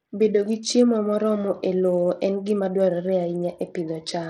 Bedo gi chiemo moromo e lowo en gima dwarore ahinya e pidho cham.